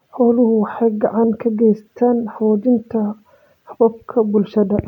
Xooluhu waxay gacan ka geystaan ??xoojinta hababka bulshada.